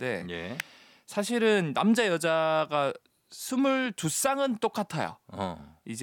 예. 사실은 남자 여자가 스물두 쌍은 똑같아요. 어. 이제